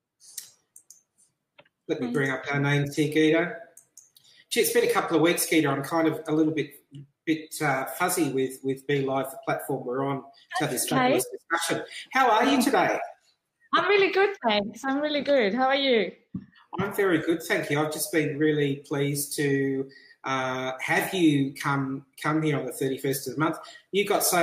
Let me bring up our names here, Gitte. Gee, it's been a couple of weeks, Gitte. I'm kind of a little bit bit uh, fuzzy with, with BeLive, the platform we're on, to this fabulous okay. discussion. How are you mm. today? I'm really good, thanks. I'm really good. How are you? I'm very good, thank you. I've just been really pleased to uh, have you come come here on the 31st of the month? You've got so